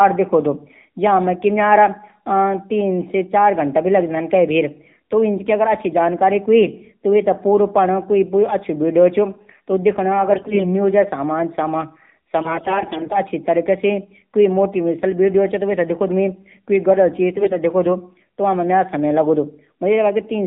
बार दिखुद एक दिन मा कभी तीन से चार घंटा लग जांदन। क्वी अच्छी जानकारी च त वी थे पूरू पण क्वी मोटिवेशनल बीडियो वे थे दिखण। समाचार सुण गढलाली गीत